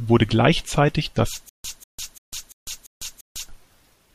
wurde gleichzeitig das